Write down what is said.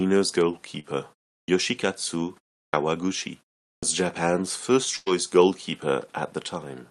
Marinos goalkeeper, Yoshikatsu Kawaguchi was Japan's first choice goalkeeper at the time.